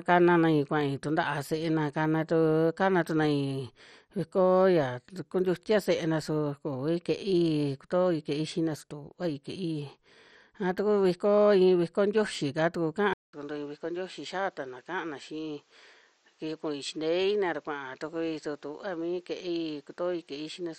kananai kua'i tu nta'a se'e na kana tuu kána tunai viko ya ku tiutia se'e na su kuvi kuie'i ku toi kuie'i xi'i na su tuvai kuie'i. A tuku viko ii viko nstioxi kaa tukú ka'a tukú ntu ii viko nstioxi xa ta na ka'a na xi'i ku'i chi ntei na ra kua'a tukú'i su tuva mii kuie'i kutoi kuie'i xi'i na